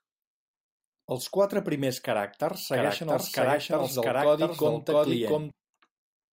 Als quatre primers caràcters segueixen els caràcters del Codi Compte Client.